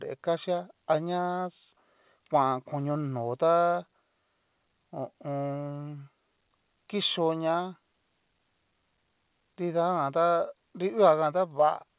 kaxia, aña sss kuan koño no tá ho o on. kixo ñá nridajan tá nru uu'a jan ta va